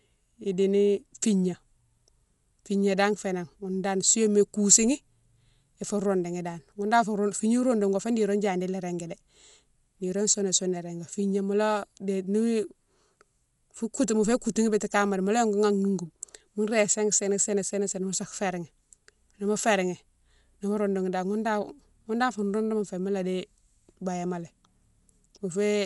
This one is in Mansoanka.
idi ni figna- figna dane fénan ghounne dane souwéma kousighi ifou roundouni dane ghounne dane fou round, figni roundou go fé nirone yadi la régui dé nirone sounou soune la régui, figna mola déye, ni fo koutou, mofiyé koutoumi biti kama dé mola yongouni an noukou mo régui sini- sini mosa fére ni nimo fére ghi, nimo roundouni dane ghounne dane, ghounne dane fou roundouma fé mola di bayéma lé fé